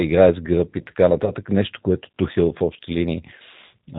играе с гръб и така нататък. Нещо, което Тухил в общи линии